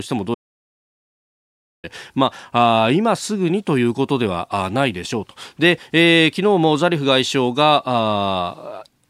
してもどで、まあ、あ今すぐにということではないでしょうとで、えー、昨日もザリフ外相があ